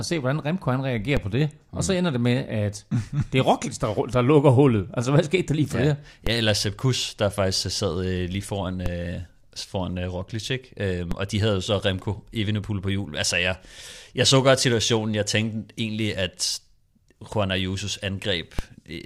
at se, hvordan Remco han reagerer på det. Mm. Og så mm. ender det med, at det er Roglic, der, der lukker hullet. Altså, hvad skete der lige for ja. det? Ja, eller Sepp Kuss, der faktisk sad øh, lige foran... Øh foran uh, øh, Roglic, ikke? Øhm, og de havde jo så Remco Evenepoel på jul. Altså, jeg, jeg så godt situationen. Jeg tænkte egentlig, at Juan Ayusos angreb, øh,